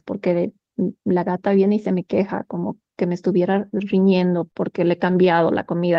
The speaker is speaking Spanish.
porque de- mm, la gata viene y se me queja como que me estuviera riñendo porque le he cambiado la comida